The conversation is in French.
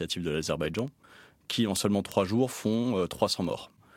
de l'Azerbaïdjan, qui en seulement trois jours font 300 euh, morts.